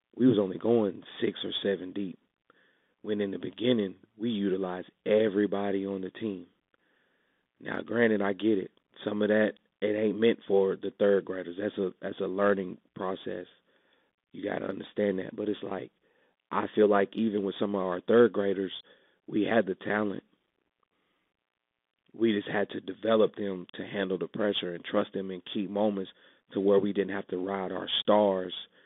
we was only going six or seven deep. When in the beginning, we utilized everybody on the team. Now, granted, I get it. Some of that it ain't meant for the third graders. That's a that's a learning process. You got to understand that. But it's like I feel like even with some of our third graders, we had the talent. We just had to develop them to handle the pressure and trust them in key moments to where we didn't have to ride our stars